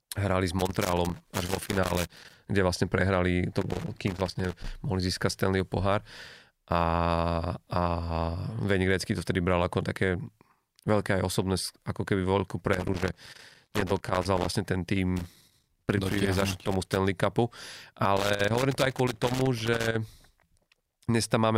hrali s Montrealom až vo finále, kde vlastne prehrali, to bol Kings vlastne mohli získať Stanleyho pohár a, a Veni Grecky to vtedy bral ako také veľké aj osobné, ako keby veľkú prehru, že nedokázal vlastne ten tým pripríjeť až k tomu Stanley Cupu. Ale hovorím to aj kvôli tomu, že dnes tam máme